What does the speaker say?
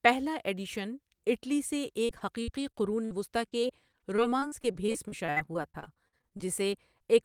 پہلا edition Italy سے ایک حقیقی قرون وسطی کے رومانس کے بھیس میں شائع ہوا تھا، جسے ایک